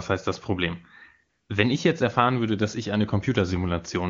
was heißt das Problem? Wenn ich jetzt erfahren würde, dass ich eine Computersimulation